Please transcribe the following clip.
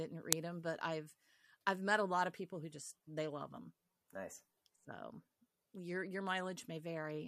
didn't read them, but I've I've met a lot of people who just they love them. Nice. So your your mileage may vary.